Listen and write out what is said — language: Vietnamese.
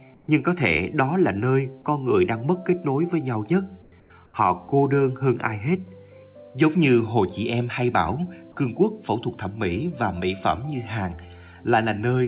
nhưng có thể đó là nơi con người đang mất kết nối với nhau nhất. Họ cô đơn hơn ai hết. Giống như Hồ Chị Em hay bảo, cường quốc phẫu thuật thẩm mỹ và mỹ phẩm như hàng lại là nơi